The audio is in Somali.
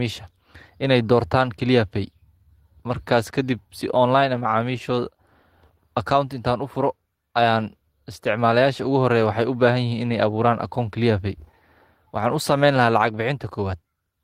macamiisha inay dowrtan clear pay marka kadib si online ah macamishoda account inta an ufuro ayan isticmala yasha u horeyo waxay ubahan yahin in ayfuran account clear pay waxan usameyn laha kalinta kowad